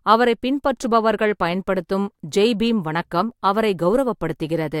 அவரைப் பின்பற்றுபவர்கள் பயன்படுத்தும் ஜெய் பீம் வணக்கம் அவரைக் கௌரவப்படுத்துகிறது.